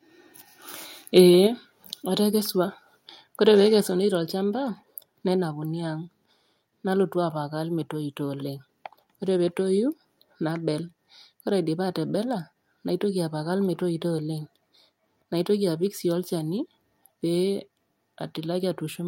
Eeh atakesipa ore peekesuni tolchamba nenapuni aang nalotu apalpal metoito oleng ,orepeetoi nabel ore aidipa atebela naitoki apalpal metoito oleng, naitoki sii apik olchani eeh paatumoki atushuma